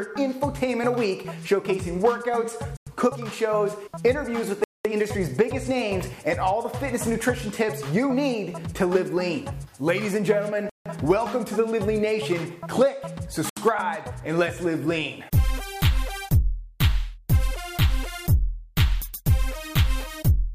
infotainment a week, showcasing workouts, cooking shows, interviews with the industry's biggest names, and all the fitness and nutrition tips you need to live lean. Ladies and gentlemen, welcome to the Live Lean Nation. Click, subscribe, and let's live lean.